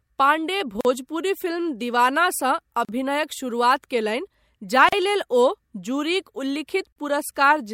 Pandey Bhojpuri film दीवानासँ अभिनयक शुरुआत कयलनि, जाहि लेल ओ जूरीक उल्लिखित पुरस्कार